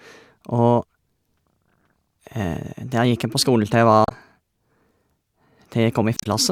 Og der gikk jeg på skole til jeg var til jeg kom i femteklasse.